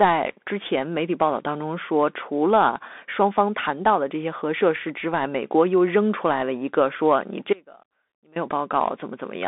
在之前媒体报道当中说，除了双方谈到的这些核设施之外，美国又扔出来了一个说你这有报告怎么怎么